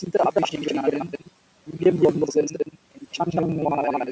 Abisheganaden William Robinson and Chan Meng Wah